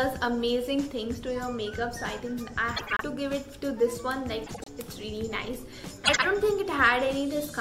does amazing things to your makeup so I think I have to give it to this one like it's really nice I don't think it had any discount